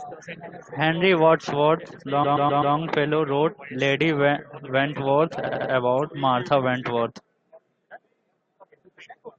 Henry Wadsworth Longfellow wrote "Lady Wentworth" about Martha Wentworth.